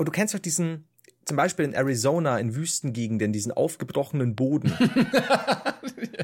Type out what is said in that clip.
Und du kennst doch diesen, zum Beispiel in Arizona, in Wüstengegenden, diesen aufgebrochenen Boden.